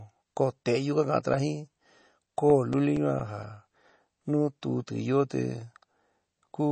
koó te'eyu ka kantuna jin koó luli yuan ja nu tuúti yo te ku